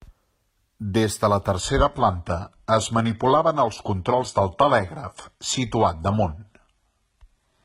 Des de la tercera planta es manipulaven els controls del telègraf situat damunt.